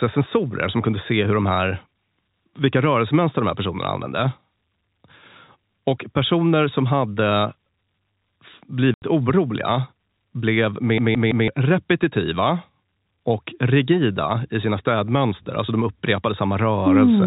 rörelsesensorer som kunde se hur de här, vilka rörelsemönster de här personerna använde. Och personer som hade blivit oroliga blev mer repetitiva och rigida i sina städmönster. Alltså de upprepade samma rörelser.